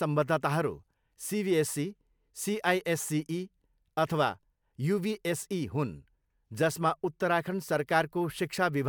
सम्बद्धताहरू CBSE, CISCE अथवा UBSE हुन्, जसमा उत्तराखण्ड सरकारको शिक्षा